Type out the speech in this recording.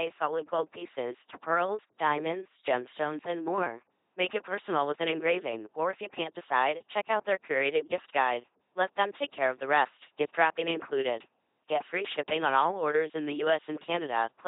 solid gold pieces to pearls, diamonds, gemstones, and more. Make it personal with an engraving, or if you can't decide, check out their curated gift guide. Let them take care of the rest, gift wrapping included. Get free shipping on all orders in the US and Canada,